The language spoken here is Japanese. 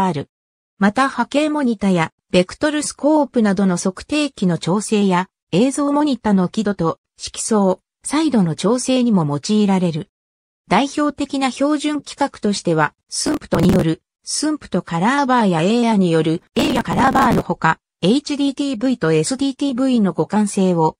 ある。また波形モニタやベクトルスコープなどの測定器の調整や映像モニタの輝度と色相、彩度の調整にも用いられる。代表的な標準規格としては、スンプトによる、スンプトカラーバーや A やによる A やカラーバーのほか、HDTV と SDTV の互換性を